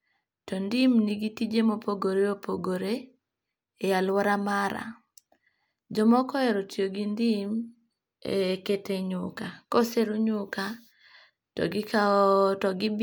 to ndim nigi tije mopogore opogore e aluora mara. Jomoko oero tio gi ndim eh kete nyuka, koseruu nyuka, to gikao to